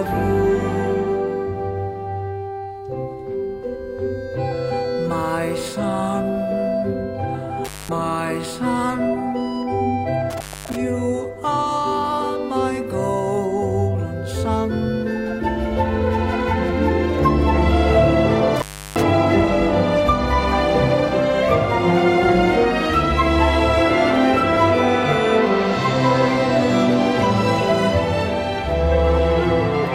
you, my son, my son.